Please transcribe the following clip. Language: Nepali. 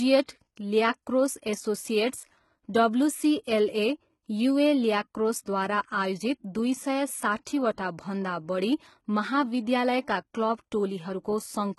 ल्याक्रोस एसोसिएट्स, डब्लुसिएलए, युए ल्याक्रोसद्वारा आयोजित दुई सय साट्ठीवटा भन्दा बढी महाविद्यालयका क्लब टोलीहरूको